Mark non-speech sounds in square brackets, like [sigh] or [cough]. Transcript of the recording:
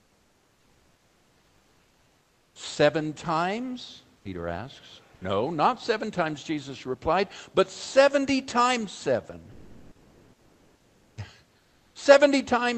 Seven times? Peter asks. No, not seven times, Jesus replied, but 70 times seven. [laughs] 70 times